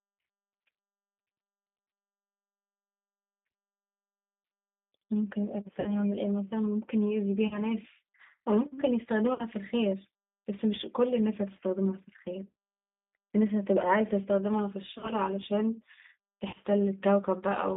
ممكن الإنسان يعمل إيه مثلا ممكن يأذي بيها ناس أو ممكن يستخدمها في الخير بس مش كل الناس هتستخدمها في الخير في ناس هتبقى عايزة تستخدمها في الشر علشان تحتل الكوكب بقى